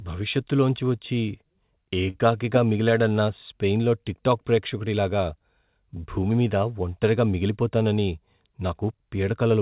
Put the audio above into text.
భవిష్యత్తులోంచి వచ్చి, ఏకాకిగా మిగిలాడన్న స్పెయిన్లో టిక్టాక్ ప్రేక్షకుడి లాగా భూమి మీద ఒంటరిగా మిగిలిపోతానని నాకు పీడకలలు